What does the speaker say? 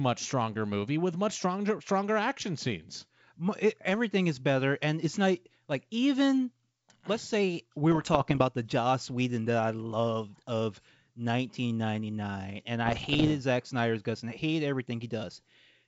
much stronger movie with much stronger stronger action scenes. It, everything is better, and it's not like even. Let's say we were talking about the Joss Whedon that I loved of 1999, and I hated mm. Zack Snyder's guts, and I hate everything he does.